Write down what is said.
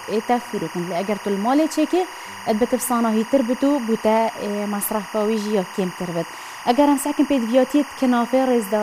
ایتا فروتن لە ئەگەر تو مالێ چێکێ ئەت بەتەفساناهی تر بت بوتا مصرح اه، مەصرفاوی جی یا کم کێمتر بێت ئەگەر ئەم ساکن پێت ڤاتیت کنافێ ڕێزداران